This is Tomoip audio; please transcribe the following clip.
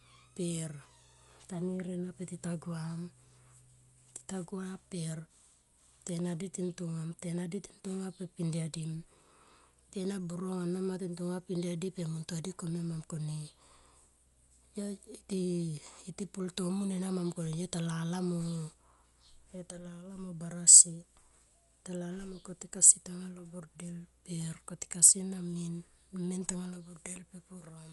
per tita nir enana pe tita guam tita gua per tena di tintonga tenaditonga per pindia dim. Tena burong anama tin tong pidia di per mungtua dim mungkomia ma mungkone ti pultomun enama mungkone yotalala mo barasi talala mo ketik asi tanga lo burdel per kotik asina men, men tanga lo burdel per pu ra.